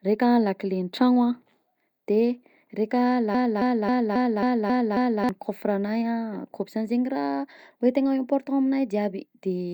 raika a lakilen'ny tragno a de raika an coffrenahy a koa misy anzegny raha hoe tegna important aminahy jiaby de